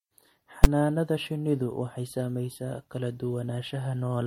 Xannaanada shinnidu waxay saamaysaa kala duwanaanshaha noolaha.